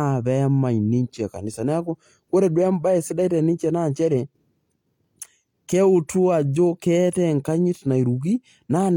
peyamai ninche kanisa neaku ore embae sidai teninche na nchere keutu ajo keatai enkanyit nairuki na